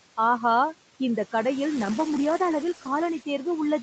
ஆஹா, இந்த கடையில் நம்பமுடியாத அளவில் காலணி தேர்வு உள்ளது!